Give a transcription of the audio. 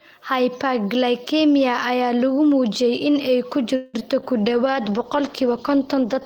Hyperglycemia ayaa lagu muujiyay in ay ku jirto ku dhawaad ​​ boqolkiba konton dadka